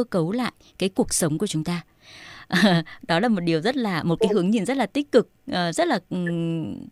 cấu lại cái cuộc sống của chúng ta đó là một điều rất là một cái vâng. hướng nhìn rất là tích cực rất là